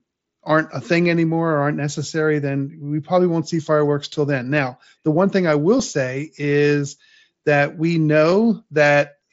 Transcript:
aren't a thing anymore or aren't necessary, then we probably won't see fireworks till then. Now, the one thing I will say is that we know that